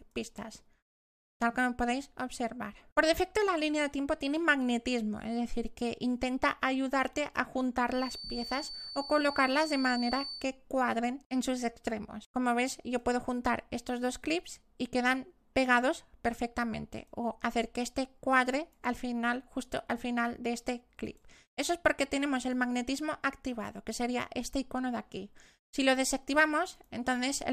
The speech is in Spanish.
pistas tal como podéis observar. Por defecto la línea de tiempo tiene magnetismo, es decir, que intenta ayudarte a juntar las piezas o colocarlas de manera que cuadren en sus extremos. Como ves, yo puedo juntar estos dos clips y quedan pegados perfectamente o hacer que este cuadre al final, justo al final de este clip. Eso es porque tenemos el magnetismo activado, que sería este icono de aquí. Si lo desactivamos, entonces el